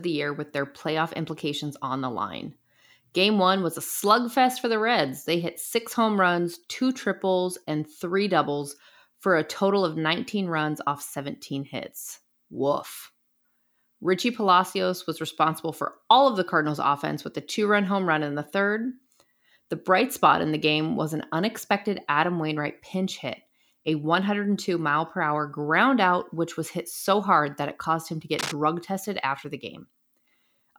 the year with their playoff implications on the line. Game one was a slugfest for the Reds. They hit six home runs, two triples, and three doubles for a total of 19 runs off 17 hits. Woof. Richie Palacios was responsible for all of the Cardinals' offense with the two run home run in the third. The bright spot in the game was an unexpected Adam Wainwright pinch hit, a 102 mile per hour ground out, which was hit so hard that it caused him to get drug tested after the game.